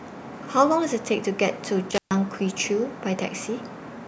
How Long Does IT Take to get to Jalan Quee Chew By Taxi